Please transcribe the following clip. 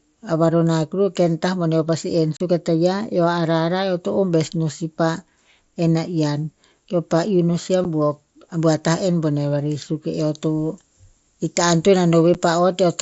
A varonah koveh o ken ta boneh eo pasi enn suk a taiah, eo a ar- arah. Eo to ombess no sih pa enn a ian, keo pa iuh no sih a buok a bua tah enn boneh vari. Suk eo to ita antoen oveh pa ot, eo